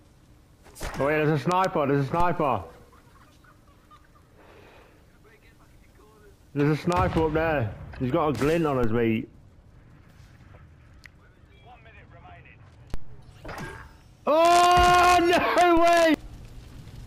oh wait, there's a sniper, there's a sniper. There's a sniper up there. He's got a glint on his mate. Oh no!